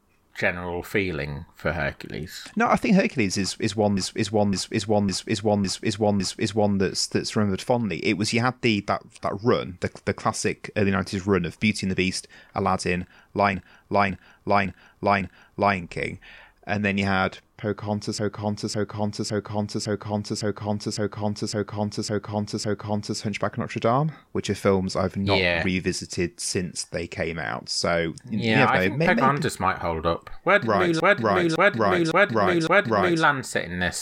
general feeling for Hercules? No, I think Hercules is, is one that's that's remembered fondly. It was you had the that that run, the the classic early nineties run of Beauty and the Beast, Aladdin, Lion King, and then you had Pocahontas, Hunchback of Notre Dame, which are films I've not yeah. revisited since they came out. So yeah, I think maybe, Pocahontas maybe. might hold up. Where did right. Mulan sit in this?